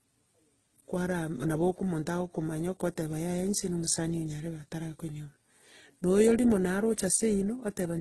kwaraa nabo oko- omonto agokomanya okoteba yaya inche na omosani o nyarebe atarakonyioma. Na oyio rimo naro ocha seino, oteba